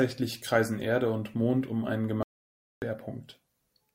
Tatsächlich kreisen Erde und Mond um einen gemeinsamen Schwerpunkt.